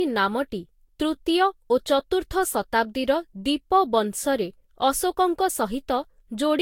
ନାମଟି ତୃତୀୟ ଓ ଚତୁର୍ଥ ଶତାବ୍ଦୀର 'ଦୀପବଂସ'ରେ ଅଶୋକଙ୍କ ସହିତ ଯୋଡ଼ି